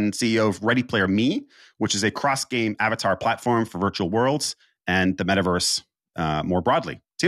ceo of ready player me which is a cross-game avatar platform for virtual worlds and the metaverse uh, more broadly